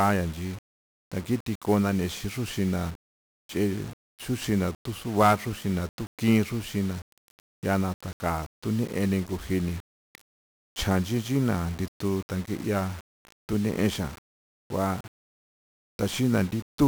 nchin nchintin kuna nche xruxina nchexuxina anthu nchexruxina ncha ga daka the ni ko jinni nchan nchi nchin na ndithu tangia thuni exa taxina